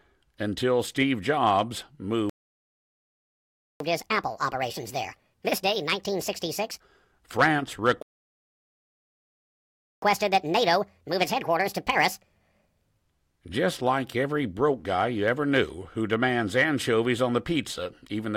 until Steve Jobs moved his Apple operations there. This day, 1966, France requested that NATO move its headquarters to Paris just like every broke guy you ever knew who demands anchovies on the pizza even